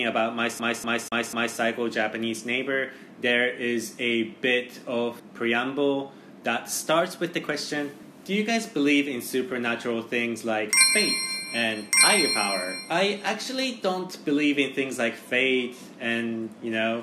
about my psycho Japanese neighbor, there is a bit of preamble that starts with the question Do you guys believe in supernatural things like fate and higher power? I actually don't believe in things like fate and, you know,